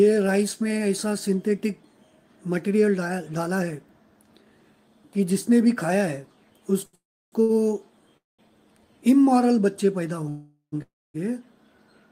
ये राइस में ऐसा सिंथेटिक मटेरियल डाला है कि जिसने भी खाया है उसको इमोरल बच्चे पैदा होंगे